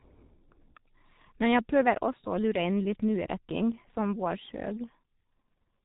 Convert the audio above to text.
Men jeg prøver også å lure inn litt nyere ting, som "Vårsøg".